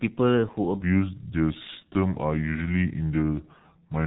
people who abuse the system are usually in the